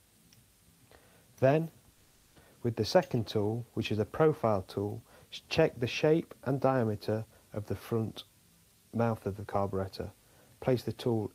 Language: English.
Then, with the second tool, which is a profile tool, check the shape and diameter of the front mouth of the carburettor. Place the tool